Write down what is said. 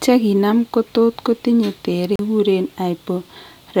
chiginam ko tot kotinye teret negiguren hyporeflexia